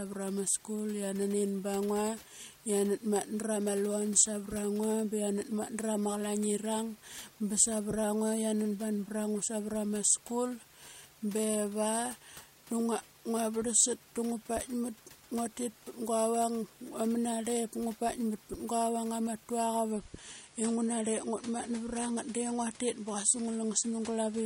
savrama skul yiama nin bangua. Yianat matna rama luan savrangua bianat matna rama qlaing irang bsavrangua yiann ban brangna savrama skul. Beva dngua varlsat dngua pailtkmat nguatit pat ngua rang amna rlep, mat pat ngua vang ama tuaqarp, ingua narlep ngut matna vrangat dngnatit baqasa nglangas nunglaviam.